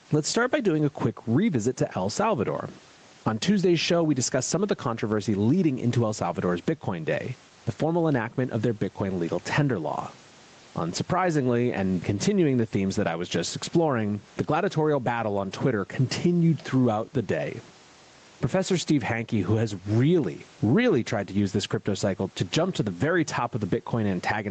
Let's start by doing a quick revisit to El Salvador. On Tuesday's show, we discussed some of the controversy leading into El Salvador's Bitcoin Day, the formal enactment of their Bitcoin legal tender law. Unsurprisingly, and continuing the themes that I was just exploring, the gladiatorial battle on Twitter continued throughout the day. Professor Steve Hanke, who has really, really tried to use this crypto cycle to jump to the very top of the Bitcoin antagonist